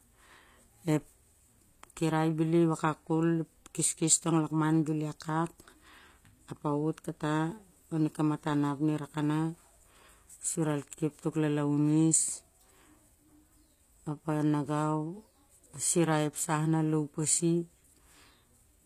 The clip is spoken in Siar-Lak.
ep kirai bel i akak kol, ep keskes tong an lakman bel i akak kol, ap a wot kata oni to kamatan am ni rakana sur al kep tok lalaun ngis ap a nagau al sirai ep sah nal low pasi,